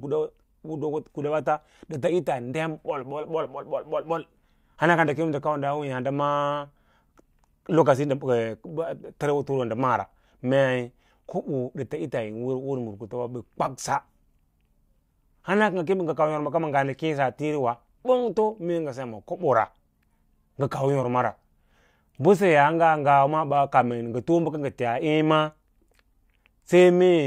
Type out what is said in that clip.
kudawata dəta ita dem hur kudawata dəta ita dem bol-bol, bol, bol, bol hana ndə kem kə ndə kauwa das wéí handa ma lokaci təmouse ndə maara ee kobo dəta ita yā wosə ma hur kudarya yi kwakaa hana ngə kěě kə ngə kau yima kama nga nə keẽ a tiiri wa ɓongto mee ngə sem ma kobo ra ngə kau yôrma ra mbəseyaa ngawa maa ɓaa kaumee ngətoo bəka ngə tia ê ma sai mee